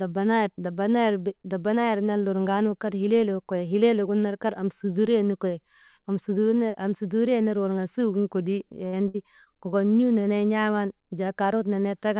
dabanaayir «hesitation», dabanaayir ner lurŋan kar hilee legu koyok, hileelegin ner kar amsuduriye nu koyok «hesitation» amsuduuriye ner wurŋan kar suugin kolii yayan ti kokon n̰uu nenee n̰aaman, wujaa karot nenee trakan,